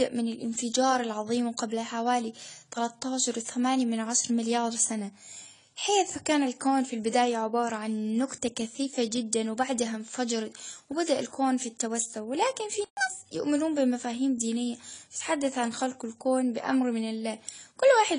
من الإنفجار العظيم قبل حوالي ثلاثة وثمانية من عشر مليار سنة. فكان الكون في البداية عبارة عن نقطة كثيفة جدا وبعدها إنفجرت، وبدأ الكون في التوسع، ولكن في ناس يؤمنون بمفاهيم دينية، تحدث عن خلق الكون بأمر من الله، كل واحد